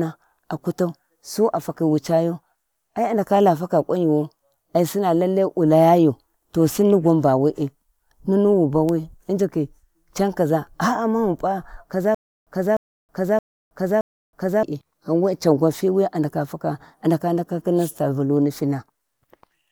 aku tau su a takhi wu cayu ai ndaka faka ƙunyuwau ai Sinna lallai wu layayu, to Sinni gwan bawee nunu wu bawi injiki can kaʒa aa mun ghi p’a keʒafaʒa be’e ghan we can gwan fi wuya a ndaka fakaa ghan we’e a ndaka ndakau khin nesi ta vulu nifina.